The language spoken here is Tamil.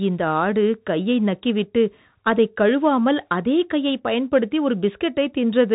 இந்த ஆடு கையை நக்கிவிட்டு, அதைக் கழுவாமல் அதே கையைப் பயன்படுத்தி ஒரு பிஸ்கட்டைத் தின்றது.